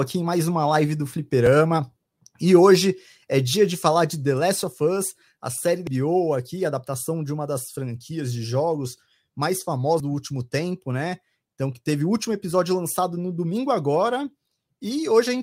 aqui em mais uma live do Fliperama e hoje é dia de falar de The Last of Us, a série da HBO aqui, adaptação de uma das franquias de jogos mais famosas do último tempo, né? Então que teve o último episódio lançado no domingo agora e hoje a gente